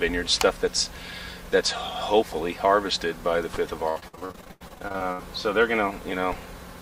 vineyard stuff that's that's hopefully harvested by the 5th of October. Um, so they're going to, you know,